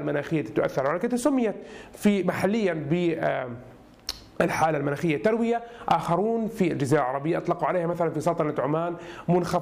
المناخية التي تؤثر على سميت في محليا ب آه، الحالة المناخية تروية آخرون في الجزيرة العربية أطلقوا عليها مثلا في سلطنة عمان منخفض